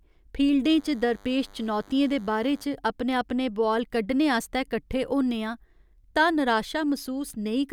फील्डें च दरपेश चुनौतियें दे बारे च अपने अपने बुआल कड्ढने आस्तै कट्ठे होन्ने आं तां निराशा मसूस नेईं